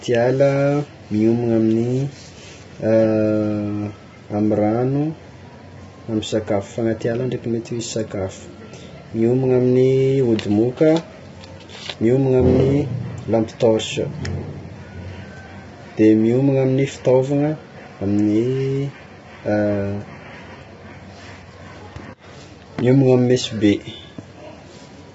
atiala miomagna amin'ny amy ragno, amy sakafo, fa agnaty ala ndraiky mety misy sakafo, miomagna amin'ny ody moka, miomagna amin'ny lampe torche, miomana amin'ny fitaovana miomagna amin'ny mesobe.